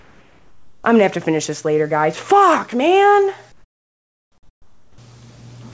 I'm gonna have to finish this later, guys. Fuck, man!